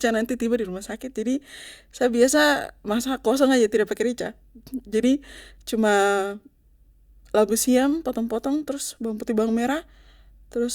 darpada tiba tiba di rumah sakit jadi sa biasa masak langsung saja tidak pake rica jadi cuma labu siam potong potong trus bawang putih bawang merah trus